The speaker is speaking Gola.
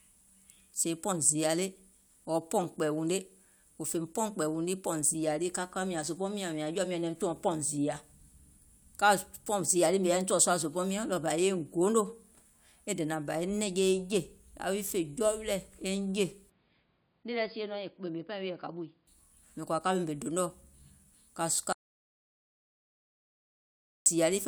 sèè pɔ̀ùŋ zììyȧ le, ɔ̀ɔ̀ pɔ̀ùŋ kpɛ̀ɛ̀ùŋ le, wò fèìm pɔ̀ùŋ kpɛ̀ɛ̀ùŋ pɔ̀ùŋ zììyȧ lii ka ka mìȧŋ zòòbɔɔŋ miɔ̀ŋ jɔ̀ȧ miɔ̀ŋ naim tùɔ̀ŋ pɔ̀ùŋ zììyȧ, pɔ̀ùŋ zììyà lii ɗɔɔbȧ mìŋ yȧ nìŋ tɔ̀ɔ̀ sùȧ zòòbɔɔŋ miɔ̀ŋ ɗɔɔbȧ ein goonò, e dènȧŋ bȧ nɛ̀ŋje e jè, aŋ wi jɔɔ wilɛ̀ eiŋ jè, nìì lɛ sie nɔŋ è ɓèmè paìŋ wiɔ̀ è kȧ ɓùi, mìŋ kɔ̀ȧ ka ɓèmè donoɔ̀ ka zììyȧ lii e fè